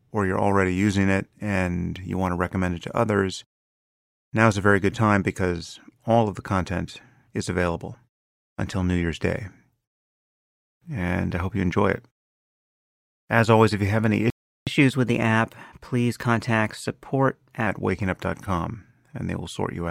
or you're already using it and you want to recommend it to others, now is a very good time because all of the content is available until New Year's Day. And I hope you enjoy it. As always, if you have any issues with the app, please contact support at wakingup.com and they will sort you